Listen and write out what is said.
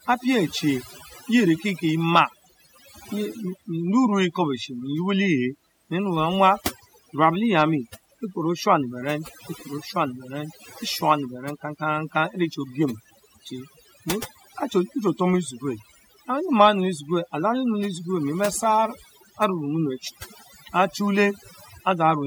apre chie yien erikie mah, mis ue que Ekuobeshe nynokelewe mie tue awa zau xuat lee yamie nie skperrh otchuan leberen, eshuan le baren. Kang kang kang irie che biem che neme tuomen Lesukuel, amalema enu leh esukuel alal bemeh besarr arie-rumunu achute, achule adza rue